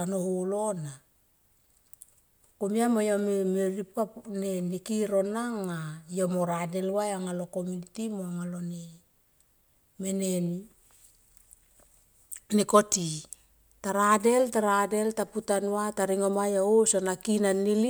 ano holo na. Komia mo yo me ripka ne ki e rona nga yo mo ne rade va alo kominity mo anga lo ne mene ni nekoti. Ta radel, ta radel ta pu tanu va ta ringo ma yo on sana ki nani li